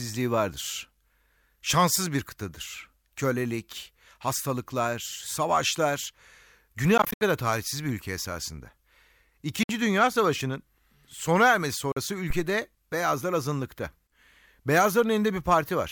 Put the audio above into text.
vardır. Şanssız bir kıtadır. Kölelik, hastalıklar, savaşlar. Güney Afrika'da tarihsiz bir ülke esasında. İkinci Dünya Savaşı'nın sona ermesi sonrası ülkede beyazlar azınlıkta. Beyazların elinde bir parti